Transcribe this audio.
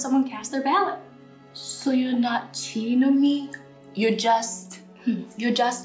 someone casts their ballot. So you're not cheating on me? You're just, hmm, you're just